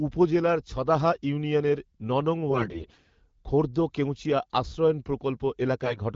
উপজেলার ছদাহা ইউনিয়নের ন নং ওয়ার্ডে খোর্দ্দ কেঁওচিয়া আশ্রয়ণ প্রকল্প এলাকায়